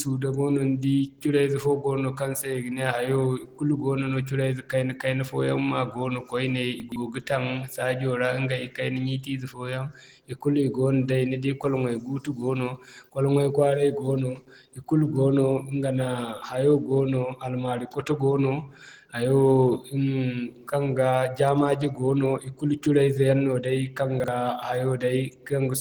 Suuda goono ni di curaize fo goono kaŋ se i ga ne hayo, ikulu goono no curaize kayna-kayna fooyaŋ ma goono koyne, i go ga taŋ saajora ɲgay kayna ɲiiti ize fooyaŋ kulu i goono day, ni di kwalŋay-guutu goono, kwalŋay kwaaray goono, ikulu goono ɲga nooya, hayo goono Almari kwato goono, hayo kaŋ ga Jamaje goono, ikulu curo ize yaŋ no day kaŋ ga hayo day kaŋ ga